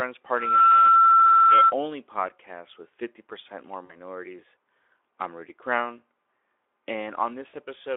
Friends Partying in Hell, the only podcast with 50% more minorities. I'm Rudy Crown. And on this episode,